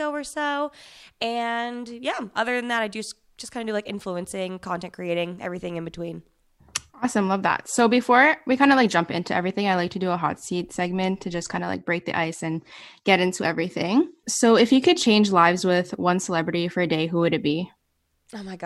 or so. And yeah, other than that, I do just kind of do like influencing, content creating, everything in between. Awesome. Love that. So before we kind of like jump into everything, I like to do a hot seat segment to just kind of like break the ice and get into everything. So if you could change lives with one celebrity for a day, who would it be? Oh my